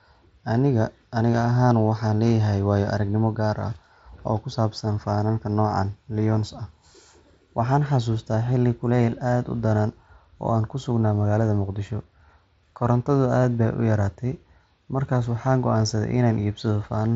Aniga ahaan, waxaan leeyahay waayo aragnimo gaar ah oo ku saabsan fanaankan nooca LYONS ah. Waxaan xasuustaa xilli kuleyl aad u daran oo aan ku sugnaa magaalada Muqdisho. Korontadu aad bay u yaraatay, markaas waxaan go’aansaday inaan iibsado fanaan